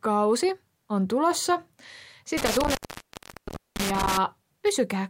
kausi on tulossa. Sitä ja pysykää